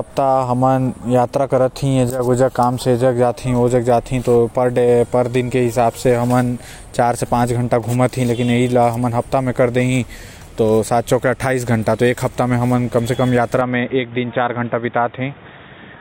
हफ्ता हमन ला जाए के पढ़ते ए जग ओ जग आऊ ए हिसाब से बोलूं तो चार से पांच घंटा घूमने म निकल जायल। ए हिसाब